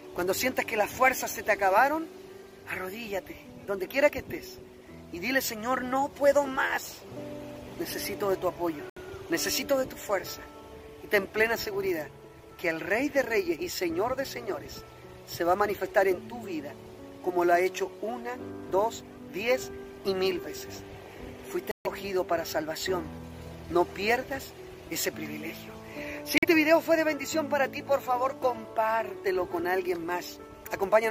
Cuando sientas que las fuerzas se te acabaron, arrodíllate, donde quiera que estés, y dile, Señor, no puedo más. Necesito de tu apoyo, necesito de tu fuerza. Y en plena seguridad que el Rey de Reyes y Señor de Señores se va a manifestar en tu vida como lo ha hecho una, dos, diez y mil veces. Fuiste escogido para salvación no pierdas ese privilegio. Si este video fue de bendición para ti, por favor, compártelo con alguien más. Acompáñanos